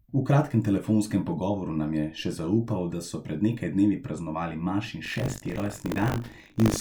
V kratkem telefonskem pogovoru nam je še zaupal, da so pred nekaj dnevi praznovali Mašin šesti rojstni dan in